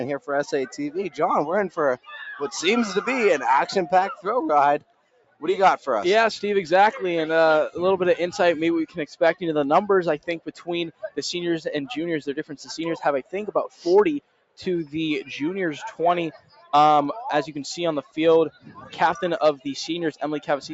here for SATV. John, we're in for what seems to be an action packed throw ride. What do you got for us? Yeah, Steve, exactly. And uh, a little bit of insight maybe we can expect into the numbers. I think between the seniors and juniors, their difference the seniors have, I think, about 40 to the juniors 20. Um, as you can see on the field, captain of the seniors, Emily Cavassini,